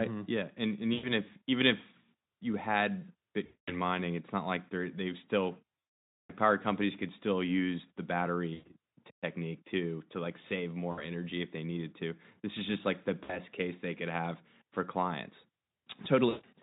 mm-hmm. yeah and, and if even if you had bitcoin mining it's not like they're they've still like power companies could still use the battery technique too to like save more energy if they needed to this is just like the best case they could have for clients totally